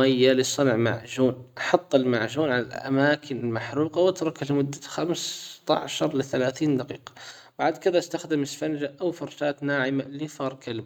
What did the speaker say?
ميه لصنع معجون حط المعجون على الاماكن المحروقة واتركها لمدة خمسة عشر قبل ثلاثين دقيقة بعد كذا استخدم اسفنجة او فرشاة ناعمة لفرك